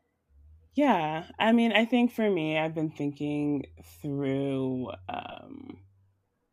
Yeah, I mean, I think for me, I've been thinking through, um,